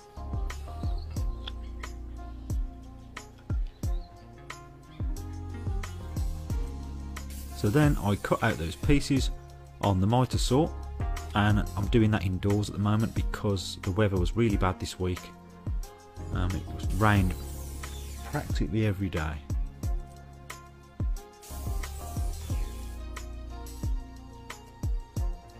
So then I cut out those pieces on the mitre saw and I'm doing that indoors at the moment because the weather was really bad this week. Um, it was rained practically every day.